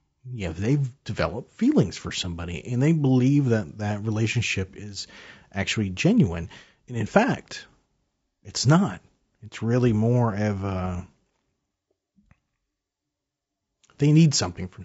yeah, they've developed feelings for somebody and they believe that that relationship is actually genuine. And in fact, it's not. It's really more of a, they need something from